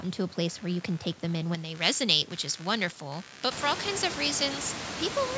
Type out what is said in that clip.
to a place where you can take them in when they resonate, which is wonderful. But for all kinds of reasons, people